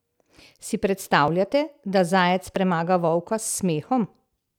Si predstavljate, da zajec premaga volka s smehom?